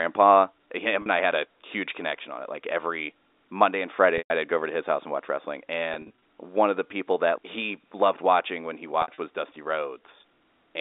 grandpa. Him and I had a huge connection on it. Like every Monday and Friday night, I'd go over to his house and watch wrestling, and one of the people that he loved watching when he watched was Dusty Rhodes.